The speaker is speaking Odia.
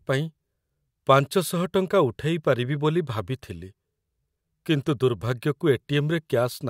ପାଇଁ ୫୦୦ ଟଙ୍କା ଉଠେଇ ପାରିବି ବୋଲି ଭାବିଥିଲି, କିନ୍ତୁ ଦୁର୍ଭାଗ୍ୟକୁ ଏ.ଟି.ଏମ୍. ରେ କ୍ୟାଶ୍‌